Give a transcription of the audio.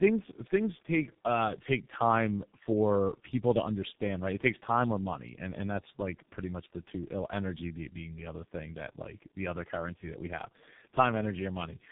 things things take uh take time for people to understand right it takes time or money and and that's like pretty much the two well, oh, energy the, being the other thing that like the other currency that we have time energy or money